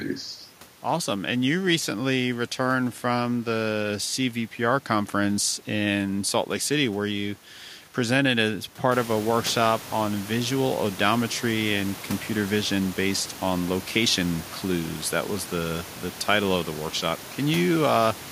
activities. Awesome. And you recently returned from the CVPR conference in Salt Lake City, where you presented as part of a workshop on visual odometry and computer vision based on location clues. That was the, the title of the workshop. Can you uh,